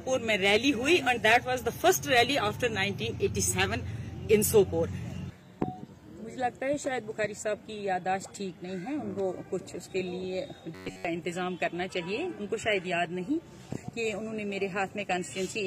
सोपोर में रैली हुई and that was the first rally after 1987 in Sopore मुझे लगता है शायद बुखारी साहब की यादाश्त ठीक नहीं है उनको कुछ उसके लिए डाइट का इंतजाम करना चाहिए उनको शायद याद नहीं कि उन्होंने मेरे हाथ में कॉन्स्टिट्यूंसी